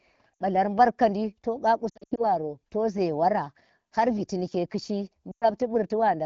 ba lar mbar kandi to qa qusangi waro to ze wara har viti nike ki shi bu rafti burti wanda